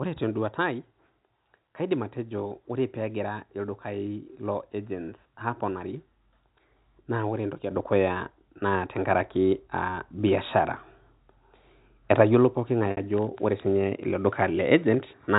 Ore teduata ai, kaidim atejo ore pegira ildukai le agents aponari, na ore entoki edukuya na tenkaraki ah biashara. Etayiolo pooking'ae ajo ore sinye iloduka le agents, na